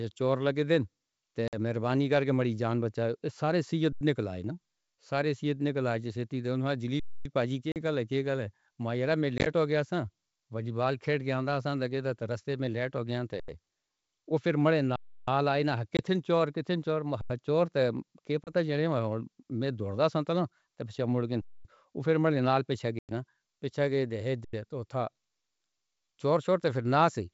چور لگے تھے، مہربانی کر کے بڑی جان بچائی، سارے سییت نکل آئے نا، سارے سییت نکل آئے۔ ذلیل پاجی کے گلے کے گلے میں لیٹ ہو گیا، سر وجیبال کے اندھا اشا میں لیٹ ہو گیا تھے اور پھر مرے نال آئے نا، کتھین چور کتھین چور؟ میں تو تھا چور، چور تو پھر نہ سی۔